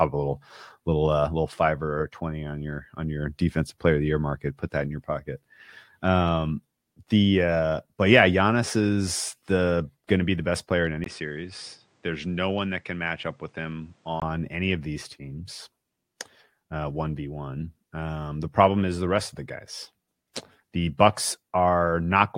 pop a little little uh, little fiver or twenty on your on your defensive player of the year market. Put that in your pocket. Um, the uh, but yeah, Giannis is the going to be the best player in any series. There's no one that can match up with him on any of these teams. Uh, one v one. Um, the problem is the rest of the guys the Bucks are not